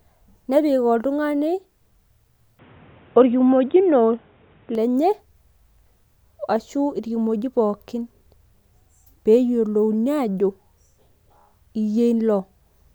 nepik oltungani enkimojino enye, asu irkimojik pookin. pee eyiolouni ajo iyie ilo.